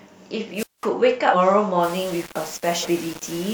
if could wake up tomorrow morning with a special ability